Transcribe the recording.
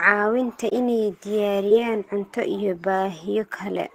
caawinta inay diyaariyaan cunto iyo baahiyo kale.